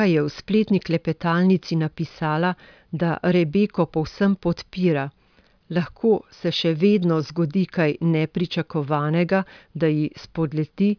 je v spletni klepetalnici napisala, da Rebeko povsem podpira: 'Lahko se še vedno zgodi kaj nepričakovanega, da ji spodleti,